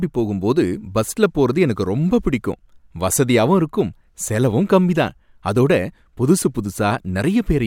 போகும்போது பஸ்ல போறது எனக்கு ரொம்ப பிடிக்கும். வசதியாவும் இருக்கும், செலவும் கம்மி தான், அதோட புதுசு புதுசா நறைய